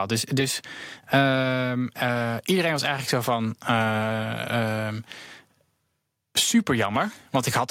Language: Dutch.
Dus, dus ehm, eh, iedereen was eigenlijk zo van. Eh, ehm, super jammer, want ik had